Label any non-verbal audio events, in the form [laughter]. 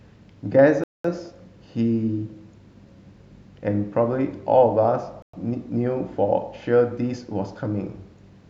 guesses he and probably all of us [unintelligible] knew for sure this was coming